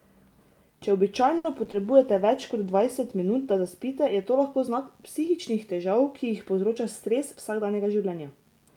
Če običajno potrebujete več kot dvajset minut, da zaspite, je to lahko znak psihičnih težav, ki jih povzroča stres vsakdanjega življenja.